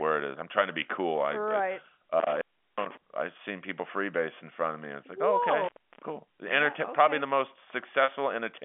word is. I'm trying to be cool. I, right. Uh, I've seen people freebase in front of me, and it's like, oh, okay, cool. yeah, okay. Probably the most successful entertainment